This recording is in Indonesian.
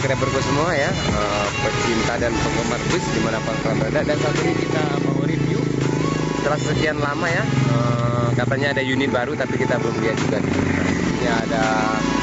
semua ya uh, pecinta dan penggemar bus dimanapun kalian berada dan saat ini kita mau review setelah sekian lama ya eh, katanya ada unit baru tapi kita belum lihat juga di sini ada